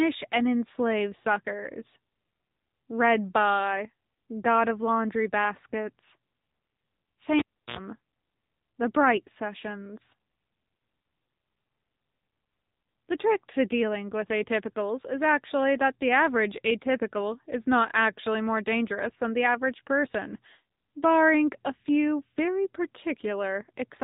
Punish and Enslave Suckers. Read by God of Laundry Baskets. Fandom. The Bright Sessions. The trick to dealing with atypicals is actually that the average atypical is not actually more dangerous than the average person, barring a few very particular